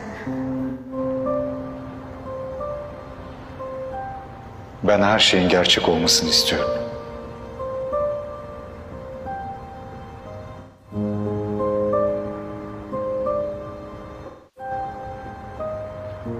Ben her şeyin gerçek olmasını istiyorum.